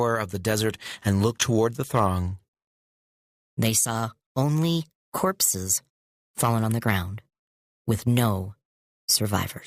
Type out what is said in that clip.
of the desert and looked toward the throng, they saw only corpses fallen on the ground, with no survivors.